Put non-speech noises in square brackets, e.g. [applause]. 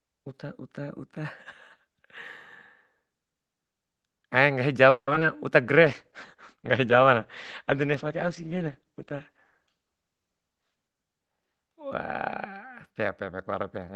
uta- uta- uta [laughs] ain nggahi jawa na uta greh [laughs] ngahi jawana, ede nefakue ausi ngahina uta, [unintelligible] pea pea pea nakawara pea.